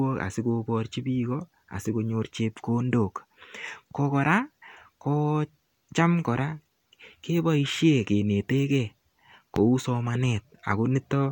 asikokochi biiko asikonyor chepkondok ko kora kocham kora keboishe kenetekei kou somanet ako nitok